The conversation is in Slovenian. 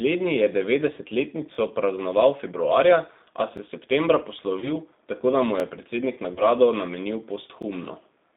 Slednji je devetdesetletnico praznoval februarja, a se septembra poslovil, tako da mu je predsednik nagrado namenil posthumno.